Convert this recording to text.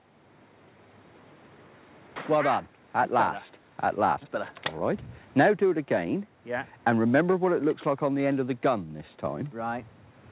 Well done. At last. At last. That's better. All right. Now do it again. Yeah. And remember what it looks like on the end of the gun this time. Right.